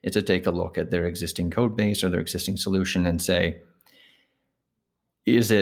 is to take a look at their existing code base or their existing solution and say, is